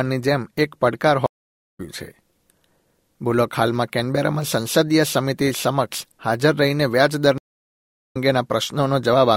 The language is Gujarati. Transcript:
દબાણની જેમ એક પડકાર જણાવ્યું છે બુલોક હાલમાં કેનબેરામાં સંસદીય સમિતિ સમક્ષ હાજર રહીને વ્યાજદરના અંગેના પ્રશ્નોનો જવાબ